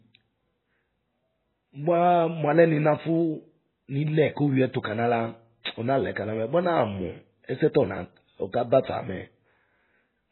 Buaa mualɛ nifafu nilɛ koyuiɛtʋ kana la "ptsi" ɔnalɛ kanamɛ bua naa mu ɛɛɛ tɔna ɔkabafamɛ.